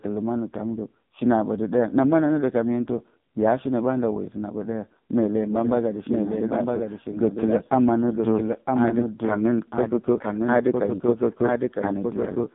gǝkɨlǝ manǝ tamdǝ shinǝ a ɓǝ dɨ ɗayang. Manǝ nǝ dǝ ka myentǝ, ya shinǝ ɓanda woyo tǝna ɗa yang. Mye leyo mbak-mbak atɨ, shinlɨng a dɨ ɗa sǝ. Gǝkɨlǝ ama nǝ dǝ a dɨ kanǝ kpǝkǝkǝ, a dɨ kanyi kpǝkǝkǝ a nǝ diyale.